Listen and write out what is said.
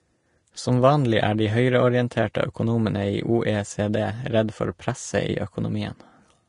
Som vanlig er de høyreorienterte økonomene i OECD redd for «presset» i økonomien.